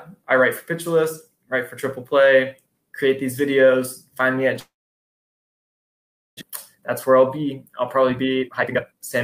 I write for List, write for Triple Play, create these videos. Find me at That's where I'll be. I'll probably be hyping up Sam